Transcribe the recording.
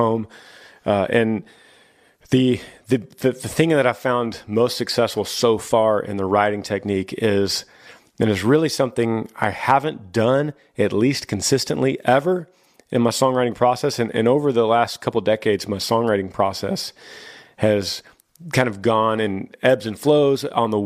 home, uh, and the, the, the the thing that I found most successful so far in the writing technique is, and it's really something I haven't done at least consistently ever in my songwriting process, and, and over the last couple decades, my songwriting process has kind of gone and ebbs and flows on the